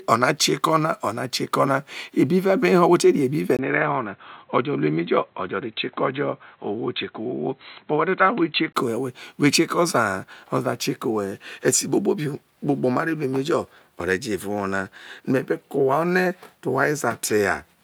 o̱na ku ko ona one kie ko̱ na ebo ivi be ho we te ri ebo ive ne be ho ojo lu ene jo̱ o̱jo̱ re je ko jo owho kie ko̱ owho who but we te ta no we ju ke we we kra ko̱o̱za ha o̱za kie ko owhe esi kpokpobi okpokpo mare lu emejo o̱re̱ jo̱ evao uwo na ine be ko owha one to wai eza te eya